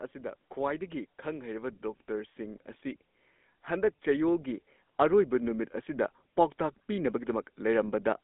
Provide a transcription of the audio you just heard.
ꯑꯁꯤꯗ ꯈ꯭ꯋꯥꯏꯗꯒꯤ ꯈꯪ-ꯍꯩꯔꯕ ꯗꯣꯛꯇꯔꯁꯤꯡ ꯑꯁꯤ ꯍꯟꯗꯛ ꯆꯌꯣꯜꯒꯤ ꯑꯔꯣꯏꯕ ꯅꯨꯃꯤꯠ ꯑꯁꯤꯗ ꯄꯥꯎꯇꯥꯛ ꯄꯤꯅꯕꯒꯤꯗꯃꯛ ꯂꯩꯔꯝꯕꯗ